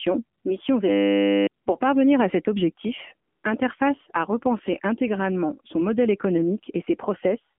mission, Mission Zéro. Pour parvenir à cet objectif, Interface a repensé intégralement son modèle économique et ses process